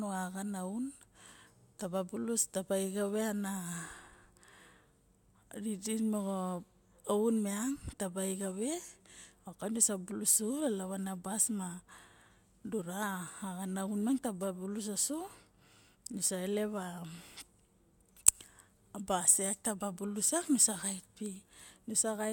nu axana aun taba bulus taba exawe ana didin moxa aun miang taba evawe ok nusa bulus lavana basma dura nu axana aun miang bulus ose nusa elep a basie taba bulus nu sa xait pi